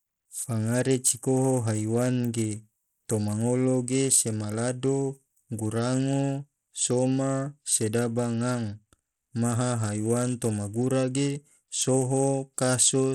Fangare cikoho haiwan ge toma ngolo ge lado, gurango, soma, sedaba ngang maha haiwan oma gura ge soho, kaso,